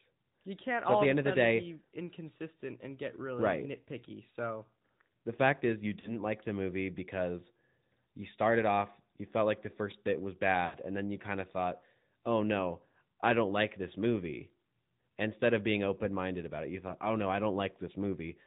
You can't. So at the end of, of the day, be inconsistent and get really right. nitpicky. So the fact is, you didn't like the movie because you started off, you felt like the first bit was bad, and then you kind of thought, "Oh no, I don't like this movie." Instead of being open minded about it, you thought, "Oh no, I don't like this movie,"